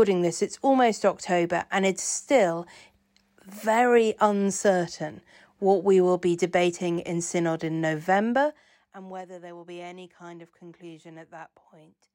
this, it's almost October and it's still very uncertain what we will be debating in Synod in November and whether there will be any kind of conclusion at that point.